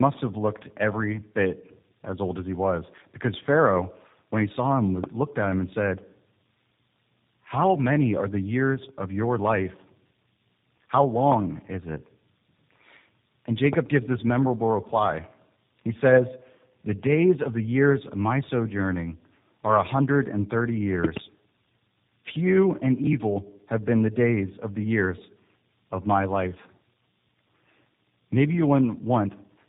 must have looked every bit as old as he was, because Pharaoh, when he saw him, was, looked at him and said, How many are the years of your life? How long is it? And Jacob gives this memorable reply. He says, The days of the years of my sojourning are 130 years. Few and evil have been the days of the years of my life. Maybe you wouldn't want